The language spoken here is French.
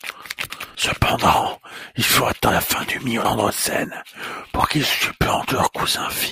Cependant, il faut attendre la fin du Miocène pour qu'ils supplantent leurs cousins